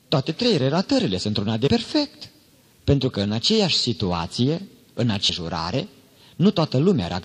Toate trei relatările sunt un adevăr perfect. Pentru că în aceeași situație, în aceeași împrejurare, nu toată lumea